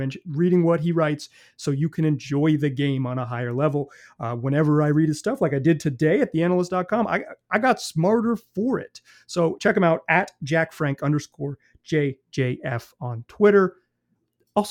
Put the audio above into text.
reading what he writes so you can enjoy the game on a higher level. Uh, whenever I read his stuff, like I did today at theanalyst.com, I I got smarter for it. So check him out at jackfrank underscore jjf on Twitter. Also,